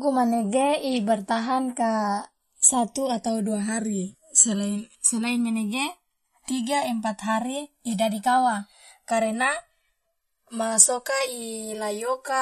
manege ibertahan ka satu atau dua hari selain selain menege tiga empat hari idadi kawa karena ma soka ilayoka